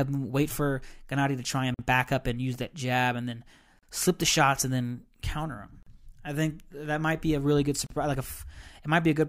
head wait for Gennady to try and back up and use that jab and then slip the shots and then counter him. I think that might be a really good surprise. Like, it might be a good